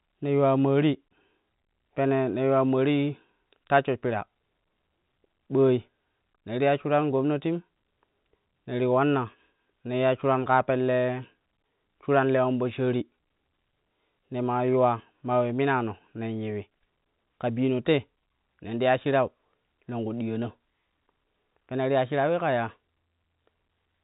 ne yuwa maari, pene ne yuwa maari tashsho pira ɓooi ne ti ya shurun gobnatim ti ulanna nen ya shuran kaa pelle shuran lewan po shaari ne maa yuwa ma we minano nen yiwi ka bino te na ti ya shiran longku diyana pene ti. Ya shurauwi ka ya,